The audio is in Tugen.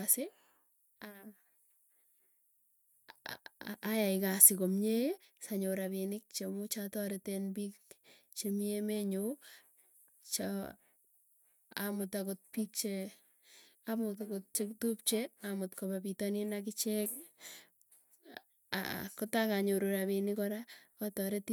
kasii, ayai kasii komiei sanyor rapinik chemuuch atareten piik chemii emee nyuu choo amut akot piik che, amut akot chekitupche amut kopa pitanin akichekii. Kotaa kanyoru rapinik koraa atareti